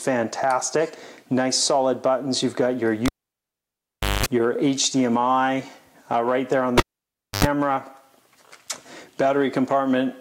fantastic. Nice solid buttons. You've got your your HDMI uh, right there on the camera battery compartment,